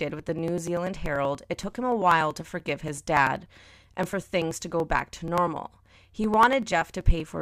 did with the New Zealand Herald, it took him a while to forgive his dad and for things to go back to normal. He wanted Jeff to pay for